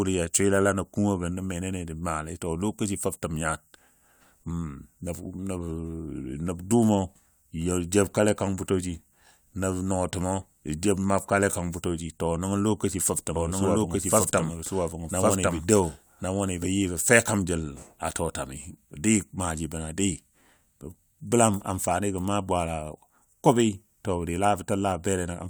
dʊli ja swɨlala kungɔgo nən menene jə maale. Tɔ lokaci fəbtəm nyan. nəb duumɔ jəbkale a kan bʊtɔ jin, nəb nɔɔtəmɔ jə jeb mabkale a kan bʊtɔ jin, tɔ nəngɔ lokaᴄi fəbtəmi bə suwa bəngɔ fəbtəm na wuni bə dou bə fekam jəl nən a tɔtwami. Bə dɨɨ maajigo bə dɨɨ bəlam amfanigɔ na bwaala kʊbɨ, tɔ dɨ la bə təl la bə bele nən